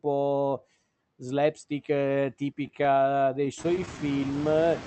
po' slapstick eh, tipica dei suoi film,